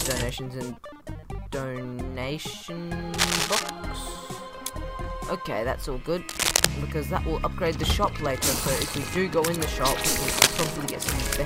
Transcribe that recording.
donations in donation box. Okay, that's all good. Because that will upgrade the shop later, so if we do go in the shop, we can probably get some